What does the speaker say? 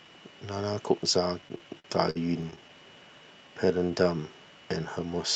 Nanakusa Gayu Papadum and Hummus